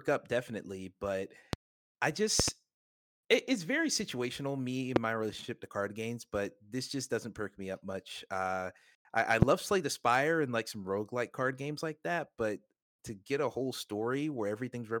up definitely, but I just it, it's very situational, me and my relationship to card games, but this just doesn't perk me up much. Uh, I, I love Slay the Spire and like some roguelike card games like that, but to get a whole story where everything's